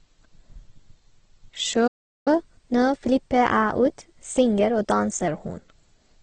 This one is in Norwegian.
- Sjå, no flippe æ ut, synger og danser hun.